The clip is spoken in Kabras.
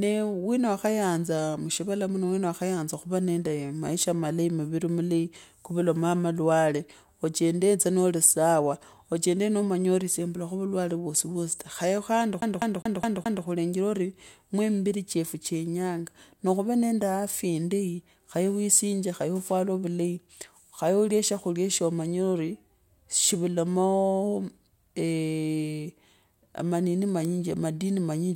Nee wina wakhayanza mushinda mano winawakhayanza khura nende maisha malai muvi mulai kuvulane malwale ochende tsa noli sawa ochende no manya uri esye mbula avolwale vosi ta khaye khandi khulenjeri omba mwo mivine chefu chenyanga naa khura nende afya indai khaye wisinje khaya ufwale vulai khaye uliye shakhulya she manyire ori shivulamoo uu amanin manyiji madini manyinji